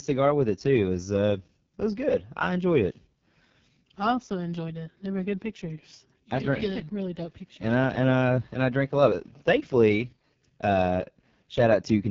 cigar with it too. It was uh, it was good. I enjoyed it. I also enjoyed it. They were good pictures. You I drank really dope pictures, and I and I and I drank a lot of it. Thankfully uh, shout out to